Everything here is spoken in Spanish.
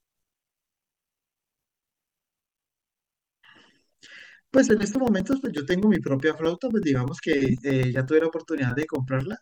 Pues en estos momentos, pues yo tengo mi propia flauta, pues digamos que eh, ya tuve la oportunidad de comprarla